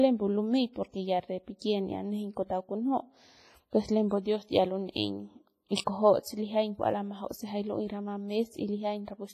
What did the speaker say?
lembu lemy porque ya re pikie n'ia nejeiñ kutau kunju pues lembu dios ya lun'eiñ y kijots lijiañ kua lamajau se jay lu'uey rama mes ylijiañ rapu